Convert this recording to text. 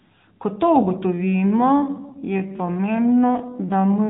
Ko to ugotovimo, je pomembno, da mu